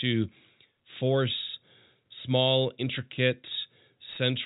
to force small, intricate